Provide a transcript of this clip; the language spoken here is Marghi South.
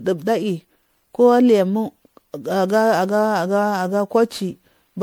mdu aiyi kul limu aga- aga- agakwalchi